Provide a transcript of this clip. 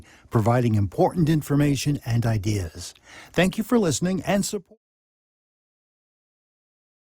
providing important information and ideas. Thank you for listening and supporting WSHU. We're stronger